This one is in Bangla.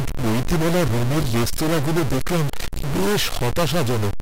বইতে বলা রোমের রেস্তোরাঁগুলো দেখলাম বেশ হতাশাজনক।